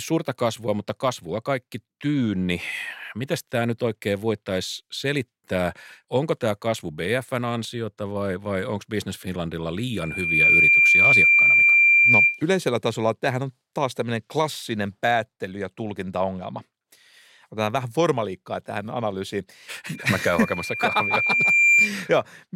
suurta kasvua, mutta kasvua kaikki tyynni. Miten tämä nyt oikein voitaisiin selittää? Onko tämä kasvu BFN ansiota vai, vai onko Business Finlandilla liian hyviä yrityksiä asiakkaina, Mika? No yleisellä tasolla tähän on taas tämmöinen klassinen päättely- ja tulkintaongelma. Otetaan vähän formaliikkaa tähän analyysiin. Mä käyn hakemassa kahvia. Joo.